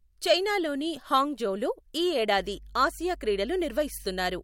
చైనాలోని హాంగ్ ఝౌలో ఈ ఏడాది ఆసియా క్రీడలు నిర్వహిస్తున్నారు.